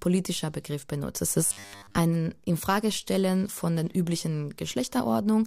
politischer Begriff benutzt. Es ist ein Infragestellen von den üblichen Geschlechterordnung,